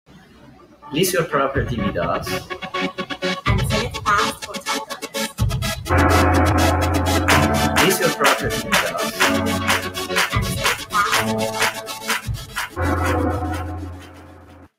lease your property with us